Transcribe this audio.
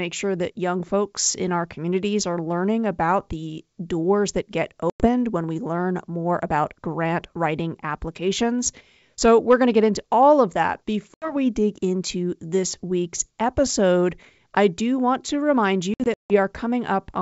make sure that young folks in our communities are learning about the doors that get opened when we learn more about grant writing applications. So, we're going to get into all of that before we dig into this week's episode I do want to remind you that we are coming up